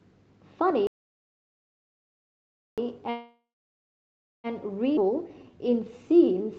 funny and really helpful in scenes that were more complicated